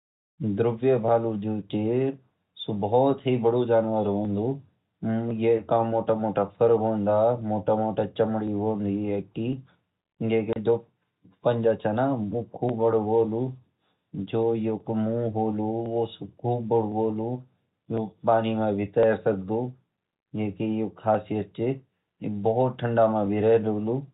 ध्रविया भालू जो चीसु भूत ही बड़ा जानवर होन्दु यैके मोटा मोटा फर हौंडा मोटा मोटा चमड़ी होंदी यैके पंजा च न वो खूब बदु होलु जो यैका मुँह होलु वो सुकु बदु होलु ये पानी मई भी तैर सकदु ये की ये खासियत ची ये भूत ठंडा मई भी रहे ड्युलु